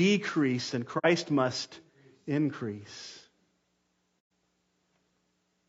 decrease and Christ must increase.